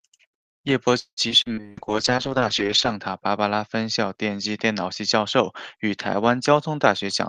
叶伯琦是美国加州大学圣塔芭芭拉分校电机电脑系教授与台湾交通大学讲